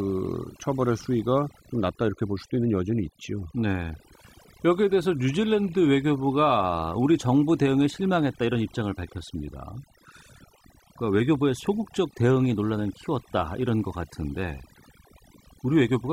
처벌의 수위가 좀 낮다 이렇게 볼 수도 있는 여지는 있지요. 네. 여기에 대해서 뉴질랜드 외교부가 우리 정부 대응에 실망했다 이런 입장을 밝혔습니다. 그러니까 외교부의 소극적 대응이 논란을 키웠다 이런 것 같은데 우리 외교부가